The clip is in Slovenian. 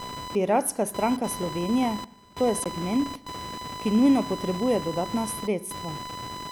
Piratska stranka Slovenije To je segment, ki nujno potrebuje dodatna sredstva.